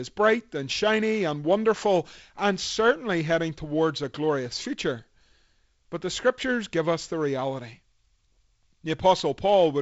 is bright and shiny and wonderful and certainly heading towards a glorious future. But the scriptures give us the reality. The Apostle Paul would